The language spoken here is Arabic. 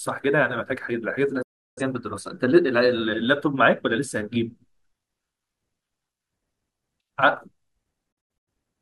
صح كده يعني محتاج حاجات الحاجات الاساسيه جنب الدراسه انت ل- ال- اللابتوب معاك ولا لسه هتجيب